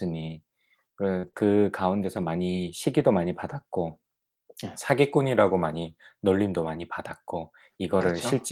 그, 그 가운데서 많이 시기도 많이 받았고 예. 사기꾼이라고 많이 놀림도 많이 받았고 이거를 그렇죠?